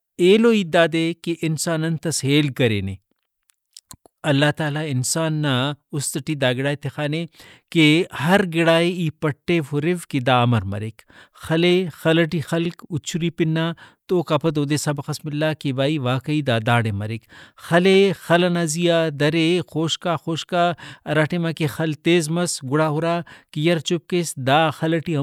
ایلو ہیت دادے کہ انسان انتس ہیل کرینے (voice)اللہ تعالیٰ انسان نا اُست ٹی دا گڑائے تخانے کہ ہر گڑائے ای پٹیو ہُرو کہ دا امر مریک خلے خل ئنا زیہا درے خوشکا خوشکا ہرا ٹائما کہ خل تیز مس گڑا ہُرا کہ یرہ چُپ کیس دا خل ئٹی